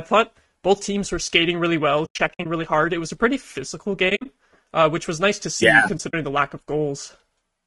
thought both teams were skating really well, checking really hard. It was a pretty physical game, uh, which was nice to see yeah. considering the lack of goals.